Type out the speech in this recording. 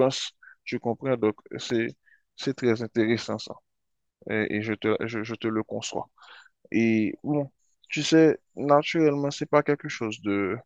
pense. Je comprends, donc c'est, c'est très intéressant ça, et, et je te, je je te le conçois. Et bon, tu sais, naturellement, c'est pas quelque chose de,